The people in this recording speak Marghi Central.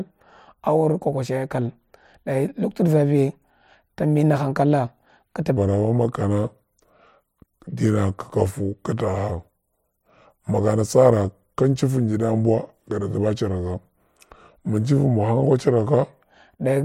au, kokosheyagekal daye luctur zareye tambinigu homkalina kata baraba dinara kakafe kaha makana saara ka chife jiɗi abo gata zuba ako chiraka, ma chife mo han ako chiraka